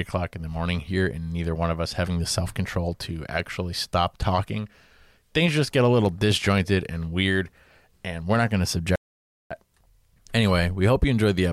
o'clock in the morning here and neither one of us having the self control to actually stop talking, things just get a little disjointed and weird, and we're not going to subject that. Anyway, we hope you enjoyed the